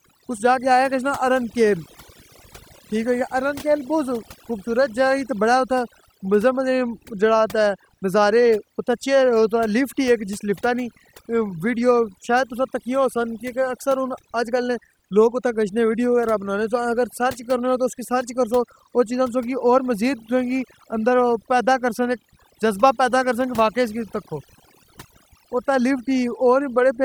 اس جاگ کی آخیا گشنہ ارن کیل۔ ٹھیک ہوئ گیا ارن کیل بہت خوبصورت جگہ ای تہ بڑا اتھے مزے مزے نی جڑا اوتھا نظارے اتھے چیراتھے لفٹ ای ایک جس لفٹا نی ویڈیو شاید تُساں تکیاں ہوسن کیونکہ اکثر ہن آج کل نے لوگ اتھے گشنے ویڈیو وغیرہ بنانے سہ۔ اگر سرچ کرنے نہ تو اس کی سرچ کرسواو چیزاں تُساں کی اور مزید اندر پیدا کرسن جذبہ پیدا کرسن کہ واقعی اس کی تکو۔ اوتھے لفٹ ای اور وی بڑے